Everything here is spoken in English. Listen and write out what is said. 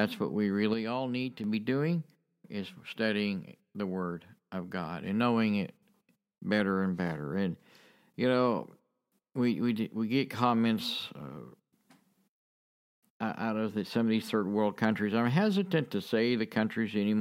That's what we really all need to be doing is studying the Word of God and knowing it better and better. And you know, we we we get comments uh, out of the, some of these third world countries. I'm hesitant to say the countries